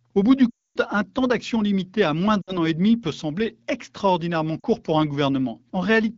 Au bout du un temps d'action limité à moins an et demi peut sembler extraordinairement court pour un gouvernement. En réalité,